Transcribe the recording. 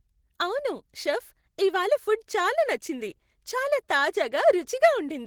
అవును, షెఫ్, ఇవాళ ఫుడ్ చాలా నచ్చింది. చాలా తాజాగా, రుచిగా ఉండింది.